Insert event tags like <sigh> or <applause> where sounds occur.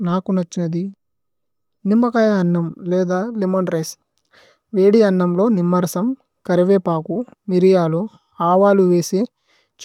നാകു നച്ഛിനദി നിമകയ। അന്നമ് ലേദ ലിമോന് <hesitation> രിചേ വേദി। അന്നമ്ലോ നിമരസമ് കരിവേ പാഗു മിരിയലു। ആവലു വേസി